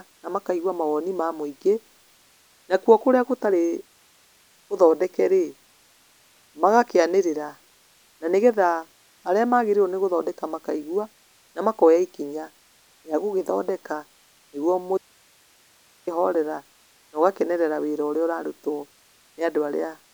na makaigua mawoni ma mũingĩ, nakuo kũrĩa gũtarĩ gũthondeke rĩ, magakĩanĩrĩra, na nĩgetha arĩa magĩrĩirwo nĩ gũthondeka makaigua na makoya ikinya rĩa gũgĩthondeka, nĩguo ũgakĩhorera, nogakenerera wĩra ũrĩa ũrarutwo nĩ andũ arĩa